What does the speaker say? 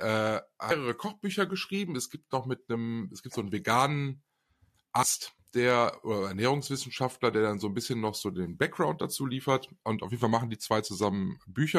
äh, mehrere Kochbücher geschrieben. Es gibt noch mit einem, es gibt so einen veganen Arzt, der oder Ernährungswissenschaftler, der dann so ein bisschen noch so den Background dazu liefert. Und auf jeden Fall machen die zwei zusammen Bücher,